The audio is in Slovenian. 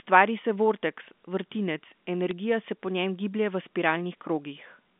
Ustvari se vorteks, vrtinec, energija se po njem giblje v spiralnih krogih.